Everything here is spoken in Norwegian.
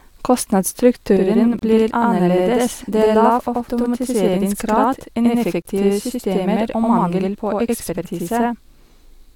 Kostnadsstrukturen blir annerledes , det er lav automatiseringsgrad, ineffektive systemer og mangel på ekspertise.